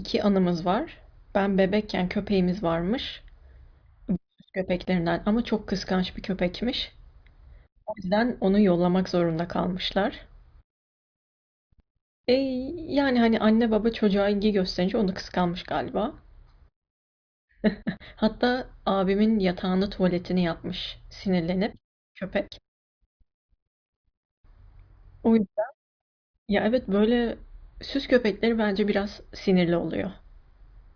iki anımız var. Ben bebekken köpeğimiz varmış. Süs Köpeklerinden ama çok kıskanç bir köpekmiş. O yüzden onu yollamak zorunda kalmışlar. E, yani hani anne baba çocuğa ilgi gösterince onu kıskanmış galiba. Hatta abimin yatağında tuvaletini yapmış sinirlenip köpek. O, ya evet böyle süs köpekleri bence biraz sinirli oluyor.